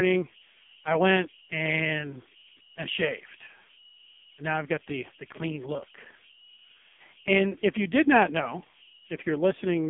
turning, I went and I shaved now I've got the the clean look. And if you did not know, if you're listening